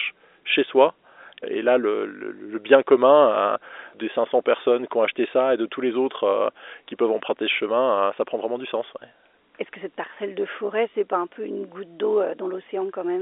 chez soi. Et là, le, bien commun des 500 personnes qui ont acheté ça et de tous les autres qui peuvent emprunter ce chemin, ça prend vraiment du sens. Est-ce que cette parcelle de forêt, c'est pas un peu une goutte d'eau dans l'océan quand même